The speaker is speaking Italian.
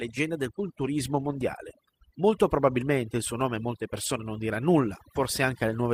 leggenda del culturismo mondiale. Molto probabilmente il suo nome a molte persone non dirà nulla, forse anche alle nuove